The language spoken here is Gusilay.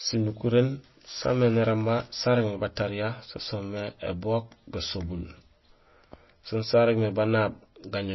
Sinukuréén saamé néramba sa régmé batariya so soomé: ébook, gasobul; sén sa régmé banaab: